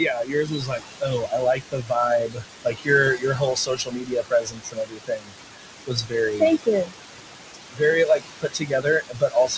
yeah, yours was like, oh, I like the vibe. Like your your whole social media presence and everything was very thank you, very like put together, but also laid